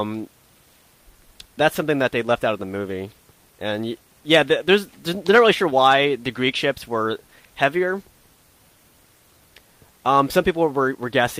um, that's something that they left out of the movie, and yeah, there's they're not really sure why the Greek ships were heavier. Um, some people were were guessing